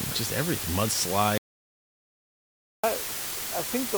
just everything, mudslides. La- I think the